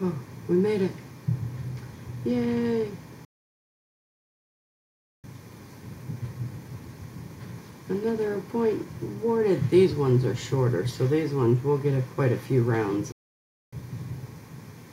Oh, we made it. Yay! Another point awarded. These ones are shorter, so these ones we'll get a, quite a few rounds